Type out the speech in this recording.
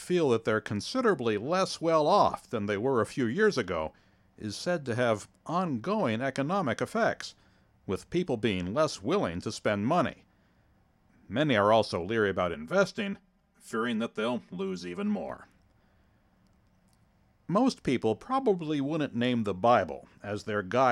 feel that they're considerably less well off than they were a few years ago is said to have ongoing economic effects, with people being less willing to spend money. Many are also leery about investing, fearing that they'll lose even more most people probably wouldn't name the Bible as their guide